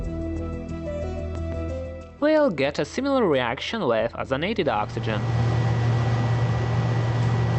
we'll get a similar reaction with ozonated oxygen.